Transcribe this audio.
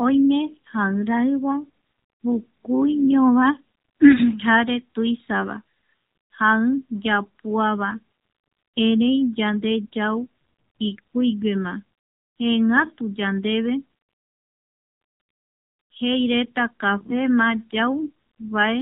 Oime jai raiva, pukuiñova, jai tuisava, jai yapua va, erei yande yau ikuiguema, jeengatu yandeve. jei reta café ma yau, vae